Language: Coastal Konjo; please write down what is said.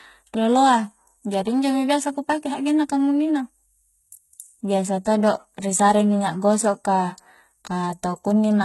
rioloa jari injo mi biasa ku pake hakgenna kamunnina biasa todo ri sare minnya goso ka-ka tau kunni